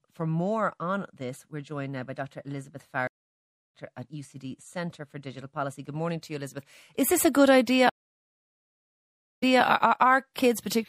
for more on this, we're joined now by Dr. Elizabeth Farries, Director at UCD Centre for Digital Policy. Good morning to you, Elizabeth. Is this a good idea? Are, are, are kids, particularly